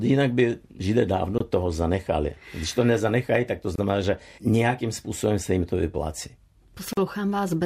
jinak by Židé dávno toho zanechali. Když to nezanechají, tak to znamená, že nějakým způsobem se jim to vyplácí. Poslouchám vás bez